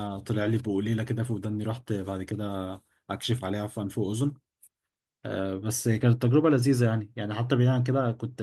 أنا طلع لي بقليلة كده في وداني رحت بعد كده أكشف عليها في أنف وأذن آه، بس كانت تجربة لذيذة يعني يعني حتى بعيد عن كده كنت